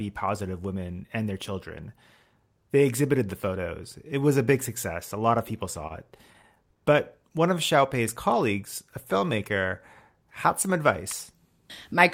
positive women and their children. They exhibited the photos. It was a big success. A lot of people saw it. But one of Xiaopei's colleagues, a filmmaker, had some advice. My